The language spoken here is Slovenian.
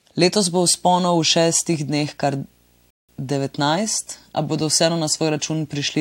Letos bo vzponov v šestih dneh kar devetnajst, a bodo vseeno na svoj račun prišli